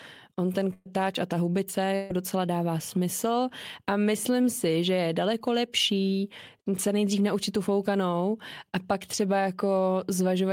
on ten kartáč a ta hubice jako docela dává smysl a myslím si, že je daleko lepší se nejdřív naučit tu foukanou a pak třeba jako zvažovat